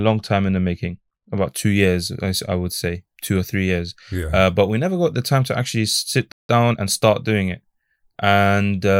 long time in the making, about two years, I would say, two or three years. Yeah. Uh, but we never got the time to actually sit down and start doing it. And uh,